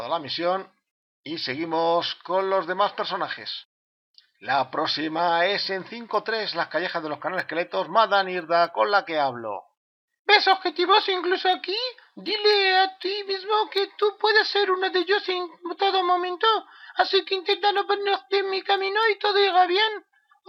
la misión y seguimos con los demás personajes. La próxima es en 5.3, las callejas de los canales esqueletos, Irda con la que hablo. ¿Ves objetivos incluso aquí? Dile a ti mismo que tú puedes ser uno de ellos en todo momento, así que intenta no ponerte en mi camino y todo irá bien.